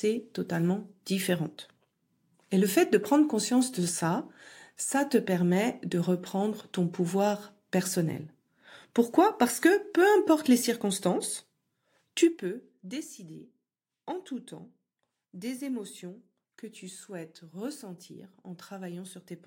totalement différentes. Et le fait de prendre conscience de ça, ça te permet de reprendre ton pouvoir personnel. Pourquoi Parce que peu importe les circonstances, tu peux décider en tout temps des émotions que tu souhaites ressentir en travaillant sur tes